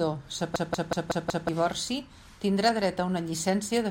separació divorci, tindrà dret a una llicència de